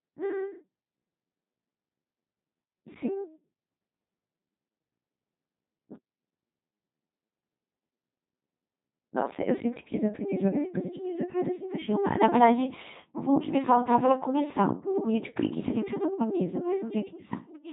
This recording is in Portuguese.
Hum, sim. Nossa, eu sempre quis aprender a jogar RPG de mesa, cara. Eu sempre achei uma. Na verdade, o que me faltava era começar. Eu morria de preguiça de entrar em alguma mesa, mas um dia, quem sabe?